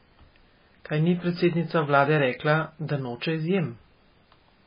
Kaj ni predsednica vlade rekla, da noče izjem?